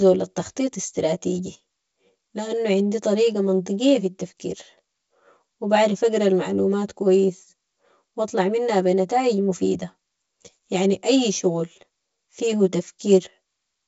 زول التخطيط استراتيجي، ل انو عندي طريقة منطقية في التفكير و بعرف اقر ا المعلومات كويس و اطلع منها بنتائج مفيدة، يعني اي شغل فيهو تفكير